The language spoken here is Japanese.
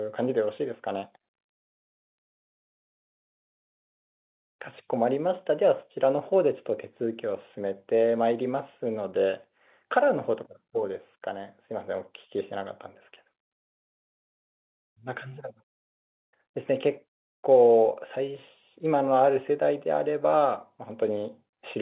う感じでよろしいですかね。かしこまりました。では、そちらの方でちょっと手続きを進めてまいりますので、カラーの方とかどうですかね。すいません、お聞きしてなかったんですけど。こんな感じなのですね。結構、最新、今のある世代であれば、まあ本当にシ